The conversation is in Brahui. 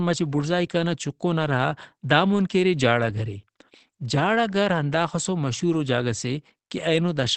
مچہ بُڑزائی کانہ چُکو نا رہا دامون کہ ارے جھاڑاگھرے۔ جھاڑاگھر ہنداخسو مشہورو جاگہ سے کہ اینو دا